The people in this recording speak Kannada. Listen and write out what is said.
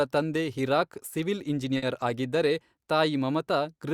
ತಂದೆ ಹಿರಾಕ್ ಸಿವಿಲ್ ಎಂಜಿನಿಯರ್ ಆಗಿದ್ದರೆ, ತಾಯಿ ಮಮತಾ